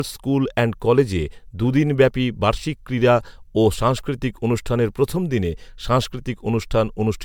school and কলেজে দু'দিন ব্যাপি বার্ষিক ক্রীড়া ও সাংস্কৃতি অনুষ্ঠানের প্রথম দিনে সাংস্কৃতিক অনুষ্ঠান অনুষ্ঠিত